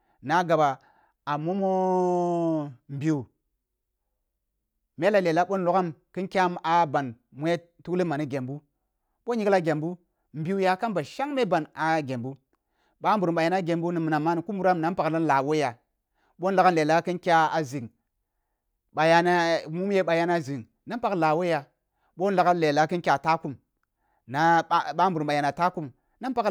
na gaba a momo nbiu mele lela boh nlogham kin kyam a ban mu ya tugii mani gembu bəh nyinglam ah gembu nbiu yakam ba shangne ban ah gembu ɓa nburum ba yana gembu na minam ma ni ƙu muram na nfak na la woh ya boh in logham lela kin kya zing ɓa yanna mumuye ɓa yani a zing na npak la woh ya boh logham lela kun kya takyu na ɓa-ɓanburum ɓah yana fakum na noak